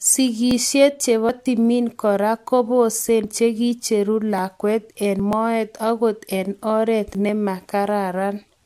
Sigisiet chepo timin kora koposen che kicheru lakwet en moet okot en oret ne magaran.